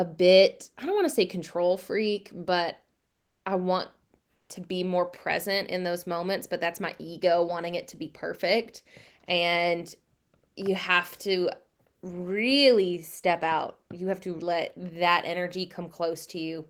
bit, I don't want to say control freak, but I want to be more present in those moments, but that's my ego wanting it to be perfect. And you have to really step out. You have to let that energy come close to you.